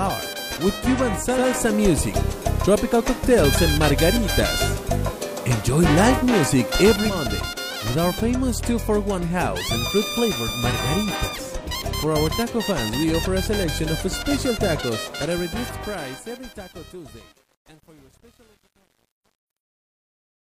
bar with Cuban salsa music, tropical cocktails and margaritas. Enjoy live music every Monday with our famous 2-for-1 house and fruit-flavored margaritas. For our taco fans, we offer a selection of special tacos at a reduced price every Taco Tuesday. And for your special entertainment, come see our live salsa